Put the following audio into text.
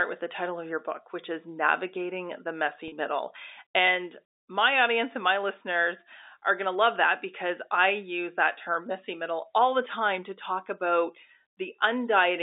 with the title of your book, which is Navigating the Messy Middle. And my audience and my listeners are going to love that because I use that term messy middle all the time to talk about the undieting